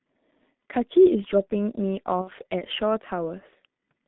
Kaci is dropping me off at Shaw Towers